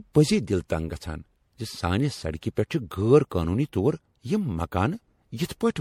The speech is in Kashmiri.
پٔزی دل تنگ گژھان زِ سانہِ سڑکہِ پیٚٹھ چُھ غیر قانونی طور یِم مکانہٕ یِتھ پٲٹھۍ